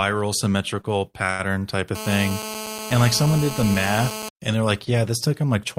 spiral symmetrical pattern type of thing. And like someone did the math and they're like, yeah, this took them like